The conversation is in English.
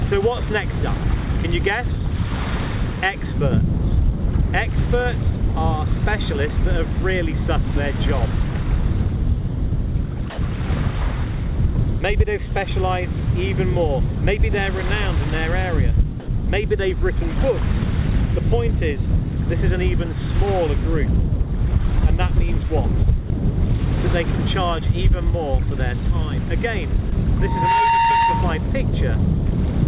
So what's next up? Can you guess? Experts. Experts are specialists that have really sussed their job. Maybe they've specialised even more. Maybe they're renowned in their area. Maybe they've written books. The point is, this is an even smaller group. And that means what? That they can charge even more for their time. Again, this is an oversimplified picture,